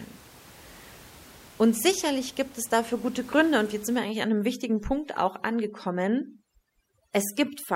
Und sicherlich gibt es dafür gute Gründe und jetzt sind wir eigentlich an einem wichtigen Punkt auch angekommen. Es gibt